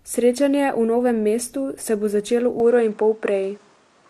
Srečanje v Novem mestu se bo začelo uro in pol prej.